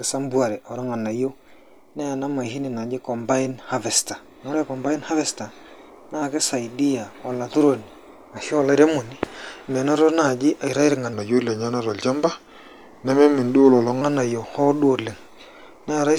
enkisampuare oo olng`anayio naa ena mashini naji combined harvester. Ore combined harvester naa kisaidia olaturoni ashu olairemoni menoto naaji aitayu ilng`anayio lenyenak tolchamba nemeimin duo lelo ng`anayio hoo duo oleng. Neetae